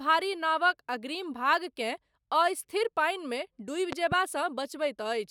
भारी नावक अग्रिम भागकेँ, अस्थिर पानिमे डूबि जयबासँ बचबैत अछि।